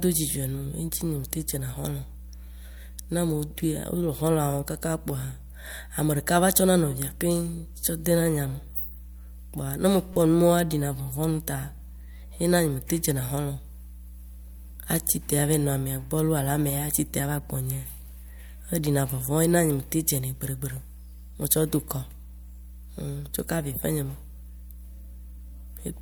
do dzidzɔe num o ye ŋti nye me teŋ dzena xɔ̃lɔ̃ o. Ne amewo toea, ne wo le xɔ̃lɔ̃a wɔm kaka kpoa, ameɖeka va tsɔna nɔvia keŋ tsɔ dena nya me, kpoa ne me kpɔ numawoa, eɖina vɔ̃vɔ̃ num ta, yena nye me teŋ dzena xɔ̃lɔ̃ o. Atsite ava yi nɔ amea gbɔ, alo amea atsite ava gbɔnyea, eɖina vɔ̃vɔ̃ ye na yne meteŋ dzenɛ gbeɖe gbeɖe o, metsɔ do kɔ. Tsɔ kaka vi ƒɛ̃ nye me ye